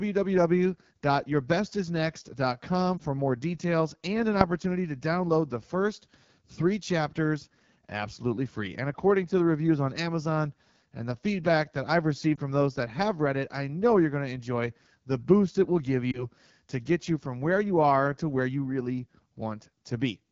www.yourbestisnext.com for more details and an opportunity to download the first three chapters absolutely free. And according to the reviews on Amazon, and the feedback that I've received from those that have read it, I know you're going to enjoy the boost it will give you to get you from where you are to where you really want to be.